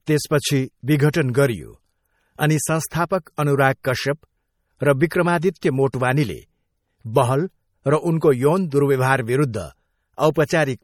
त्यसपछि विघटन गरियो अनि संस्थापक अनुराग कश्यप र विक्रमादित्य मोटवानीले बहल र उनको यौन दुर्व्यवहारविरुद्ध औपचारिक